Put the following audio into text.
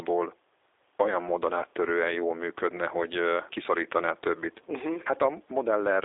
olyan módon áttörően jól működne, hogy kiszorítaná többit. Uh-huh. Hát a modeller